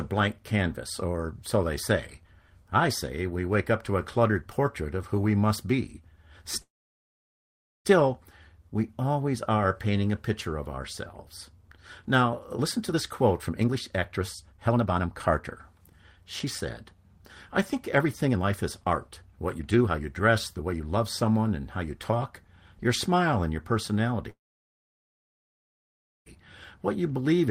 a blank canvas, or so they say. I say we wake up to a cluttered portrait of who we must be. Still, we always are painting a picture of ourselves. Now, listen to this quote from English actress Helena Bonham Carter. She said, I think everything in life is art. What you do, how you dress, the way you love someone, and how you talk your smile and your personality, what you believe